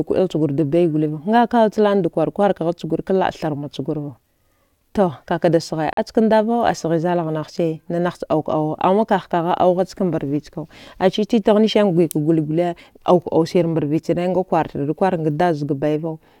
kuəil chgurda bai goliva nga kalach la. nada kwal kwarkaghachgur kalaə tharmachgurva to kakada sghaya aska ndavau asghai zalaghnaghche nanahcha auka awau amma kaghkaghaw auka augha skamba rvichkau achi titaghnisani gwaika guya gole auka aumba rvichana nga wartardirkwaranga dad zga baivau